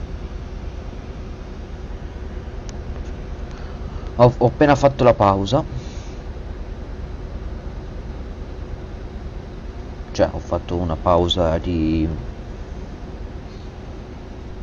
ho, ho appena fatto la pausa cioè ho fatto una pausa di